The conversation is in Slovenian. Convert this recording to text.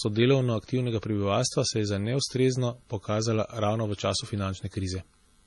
od delovno aktivnega prebivalstva se je za neustrezno pokazala ravno v času finančne krize.